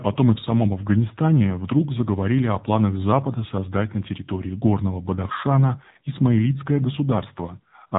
потом и в самом Афганистане вдруг заговорили о планах Запада создать на территории горного Бадахшана Исмаилитское государство, а